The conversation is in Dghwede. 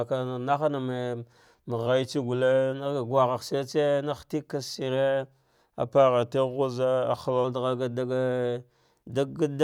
naghakaname ghaitse gulle naga guhg hashirtse na hitegka shir paghatigh hunze ah halarh ghat daga dag gaɗa